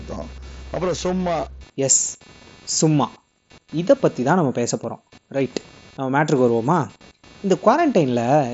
பார்த்தோம் அப்புறம் சும்மா எஸ் சும்மா இதை பற்றி தான் நம்ம பேச போகிறோம் ரைட் நம்ம மேட்ருக்கு வருவோமா இந்த குவாரண்டைனில்